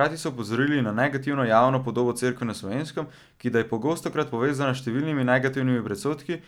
Hkrati so opozorili na negativno javno podobo Cerkve na Slovenskem, ki da je pogostokrat povezana s številnimi negativnimi predsodki